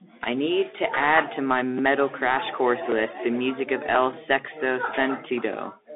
I need to add to my metal crash course list the music of El sexto sentido